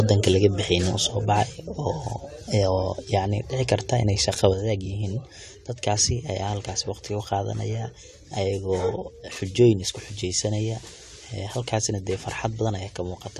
wadanka lagabexeynin usobaxay oo yacni dicikarta iney shaqo wadag yihin, dadkasi aya halkas waqti kuqadanaya ayago xujoyin iskuxujeysanaya ee halkasi dee farxad badan aya kamuqata.